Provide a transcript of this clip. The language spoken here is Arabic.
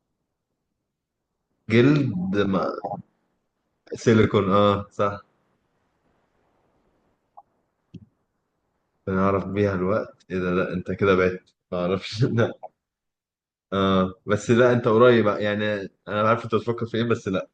جلد ما... سيليكون اه صح بنعرف بيها الوقت ايه ده لا انت كده بعت ما اعرفش لا اه بس لا انت قريب يعني انا عارف انت بتفكر في ايه بس لا